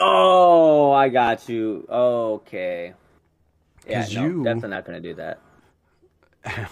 Oh, I got you. Okay. Yeah, no, you... definitely not gonna do that.